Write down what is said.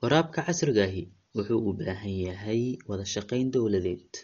Waraabka casriga ahi waxa uu u baahan yahay wada shaqayn dawladeed.